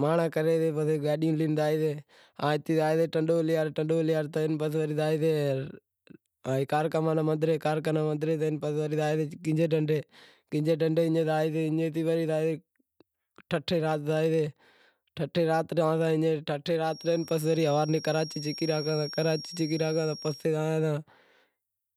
مانڑاں کری گاڈیوں لئی زائیسیں ٹنڈو الہیار، پسے زائیسیں کارکا رے مندرے، کاڑکا رے مندرے، پسے وڑے زائیسے کینجھر ڈھنڈ۔ کینجھر ڈھینڈہ ایئں وڑی زائیسیں ٹھٹھے رات زائیسیں، ٹھٹھے رات رہئ پسے وڑے کراچی چھکی راکھاں، پسے